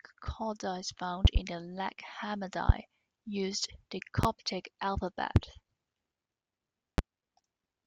codices found in Nag Hammadi used the Coptic alphabet.